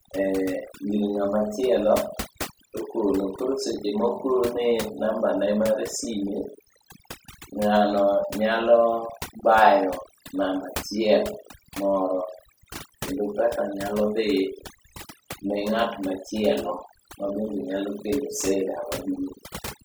e ir ng'amachielo tokono. Koro seche mokone nambane mar sime, ng'ano nyalo bayo namba achiel moro. Kendo pesa nyalo dhi ne ng'at machielo, mabende nyalo kelo sida maduong'.